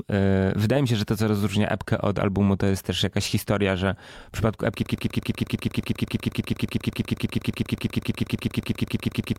Y, wydaje mi się, że to, co rozróżnia epkę od albumu, to jest też jakaś historia, że w przypadku epki no